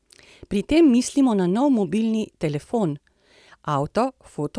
Pri tem mislimo na nov mobilni telefon, avto,